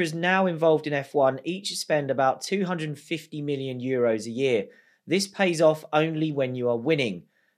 now involved in F1 each spend about 250 million euros a year. This pays off only when you are winning.